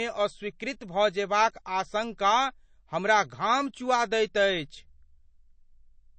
अस्वीकृत भऽ जेबाक आशंका हमरा घाम चुआ दैत अछि।